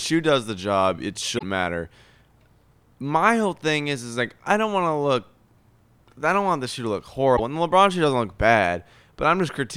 shoe does the job, it shouldn't matter. My whole thing is is like I don't want to look, I don't want the shoe to look horrible, and the LeBron shoe doesn't look bad. But I'm just